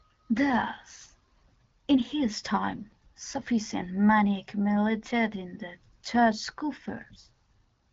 Thus, in his time, sufficient money accumulated in the Church coffers.